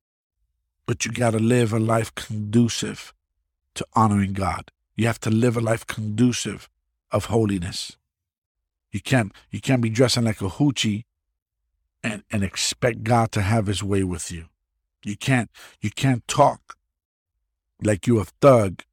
But you got to live a life conducive to honoring God. You have to live a life conducive of holiness. You can't you can't be dressing like a hoochie and, and expect God to have his way with you. You can't you can't talk like you a thug